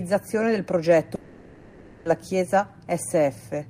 finalizzazione del progetto della chiesa Sf.